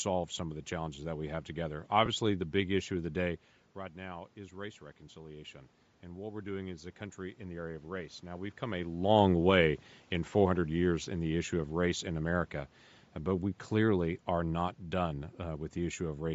solve some of the challenges that we have together. Obviously, the big issue of the day right now is race reconciliation. And what we're doing is a country in the area of race. Now, we've come a long way in 400 years in the issue of race in America but we clearly are not done uh, with the issue of race